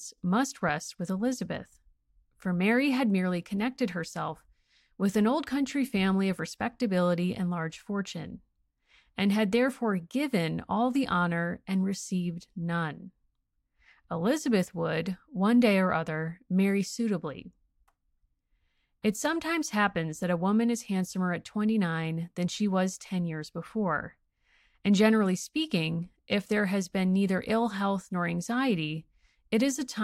must rest with Elizabeth, for Mary had merely connected herself with an old country family of respectability and large fortune, and had therefore given all the honor and received none. Elizabeth would, one day or other, marry suitably. It sometimes happens that a woman is handsomer at 29 than she was 10 years before, and generally speaking, if there has been neither ill health nor anxiety, it is a time